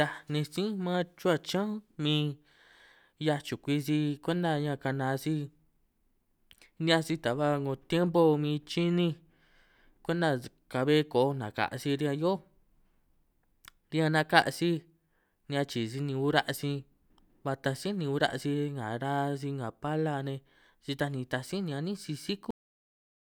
'hiaj nej sí man chuhua chiñán únj, min 'hiaj chukwi si kwenta ñan kana sij, nihiaj sij ta ba 'ngo tiempo min chinínj kwenta ka'hue koo' naka' sij riñan hioó', riñan naka' sij ni achii' sij ni ura' sij ba taaj sí ni uraj sij nga raa sij nga pala nej si taj ni taaj sí ni anínj sij sikúj,